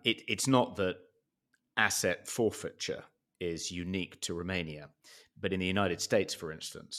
it, it's not that asset forfeiture is unique to Romania, but in the United States, for instance,